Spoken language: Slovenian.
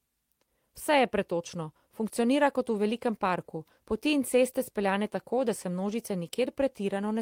Vse je pretočno, funkcionira kot v velikem parku, poti in ceste speljane tako, da se množice nikjer pretirano